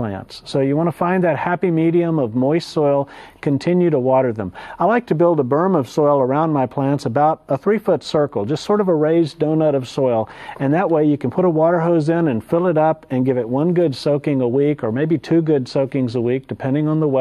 plants. So you want to find that happy happy medium of moist soil, continue to water them. I like to build a berm of soil around my plants about a three foot circle, just sort of a raised donut of soil. And that way you can put a water hose in and fill it up and give it one good soaking a week or maybe two good soakings a week, depending on the